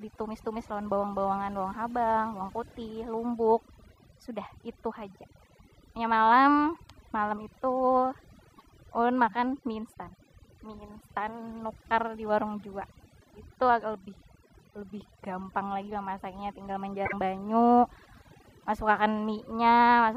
Ditumis- tumis lawan bawang- bawangan. Bawang habang, bawang putih, lumbuk, sudah itu haja. Munnya malam, malam itu ulun makan mie instant. Mie instant nukar di warung jua. Itu agak lebih- lebih gampang lagi mamasaknya. Tinggal menjarang banyu, masuk akan mie nya, masuk